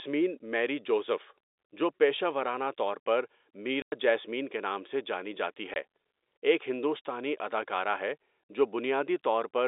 jasmine Mary Joseph, جو پیشہ ورانہ طور پر میرا جیسمین کے نام سے جانی جاتی ہے، ایک ہندوستانی اداکارہ ہے جو بنیادی طور پر